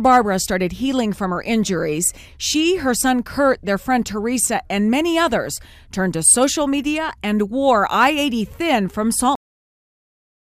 Barbara started healing from her injuries, she, her son Kurt, their friend Teresa, and many others turned to social media and wore I 80 thin from Salt